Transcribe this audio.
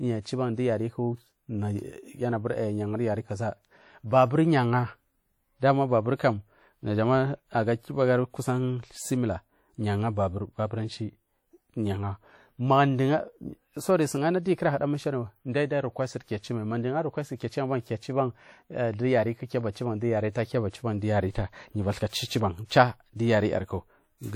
yariku babur ya anga dama basur kam najama aga kbagu kusan similar ama babur baburanci manada are request ki achu yu achu du yari ku yu bathika chuban char yar youku